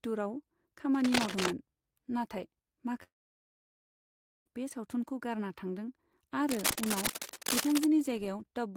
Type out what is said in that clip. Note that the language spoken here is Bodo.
'फितूर'आव खामानि मावदोंमोन, नाथाय माखासे बे सावथुनखौ गारना थांदों आरो उनाव बिथांजोनि जायगायाव